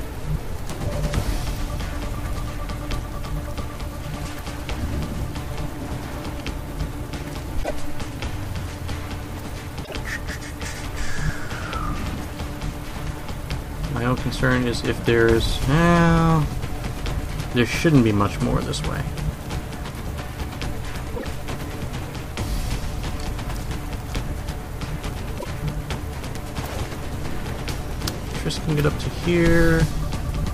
My own concern is if there's... Well, there shouldn't be much more this way. Chris can get up to here.